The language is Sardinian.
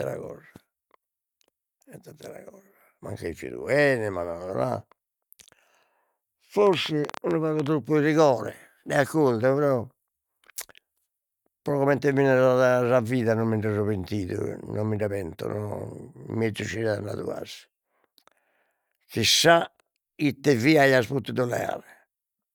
cosa est attera cosa, m'an cherfidu 'ene m'an 'odoladu, forsi unu pagu troppu rigore de accordu, però pro comente est bennida sa sa vida non minde so pentidu, non minde pento, no mezus chi siet andadu 'asi, chissà ite via aia potidu leare,